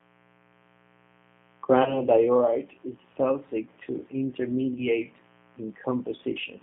Granodiorite is felsic to intermediate in composition.